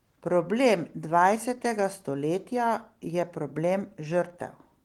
Problem dvajsetega stoletja je problem žrtev.